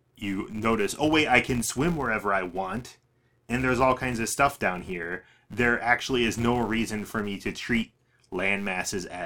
you notice, oh, wait, I can swim wherever I want, and there's all kinds of stuff down here. There actually is no reason for me to treat land masses